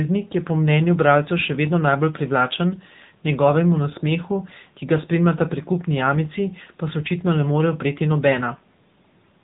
Zvezdnik je po mnenju bralcev še vedno najbolj privlačen, njegovemu nasmehu, ki ga spremljata prikupni jamici, pa se očitno ne more upreti nobena.